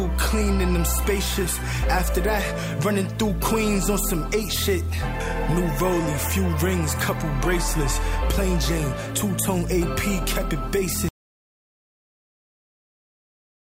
through clean in them spaceships. After that, running through Queens on some eight shit. New rollie, few rings, couple bracelets. Plain Jane, two tone AP, kept it basic.